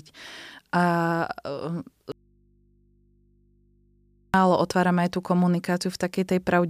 A e, málo otvárame aj tú komunikáciu v takej tej